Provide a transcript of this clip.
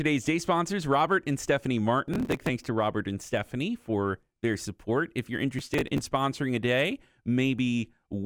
today's day sponsors, Robert and Stephanie Martin. Big thanks to Robert and Stephanie for their support. If you're interested in sponsoring a day, maybe